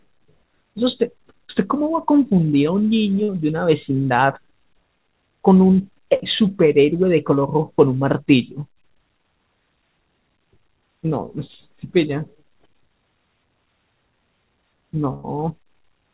Eso usted, ¿usted cómo va a confundir a un niño de una vecindad con un eh, superhéroe de color rojo con un martillo? No, es- se pilla. No.